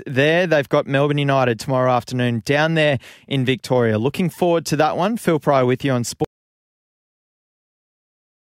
there. They've got Melbourne United tomorrow afternoon down there in Victoria. Looking forward to that one. Phil Pryor with you on Sports